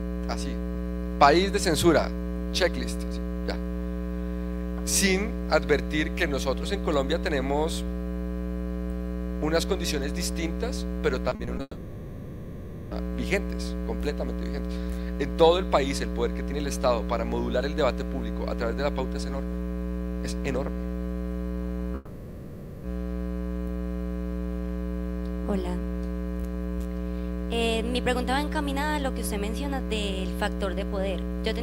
así, país de censura, checklist, ya. sin advertir que nosotros en Colombia tenemos unas condiciones distintas, pero también unos vigentes, completamente vigentes. En todo el país el poder que tiene el Estado para modular el debate público a través de la pauta es enorme, es enorme. Hola, eh, mi pregunta va encaminada a lo que usted menciona del factor de poder. Yo tenía